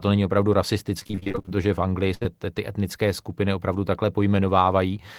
to není opravdu rasistický výrok, protože v Anglii se ty etnické skupiny skupiny opravdu takhle pojmenovávají.